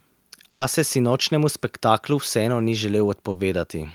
A se sinočnjemu spektaklu vseeno ni želel odpovedati.